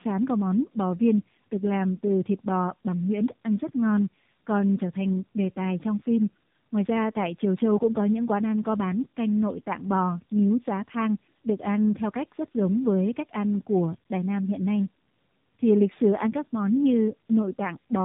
Sán có món bò viên được làm từ thịt bò bằm nhuyễn ăn rất ngon, còn trở thành đề tài trong phim. Ngoài ra tại Triều Châu cũng có những quán ăn có bán canh nội tạng bò, níu giá thang được ăn theo cách rất giống với cách ăn của Đài Nam hiện nay. Thì lịch sử ăn các món như nội tạng bò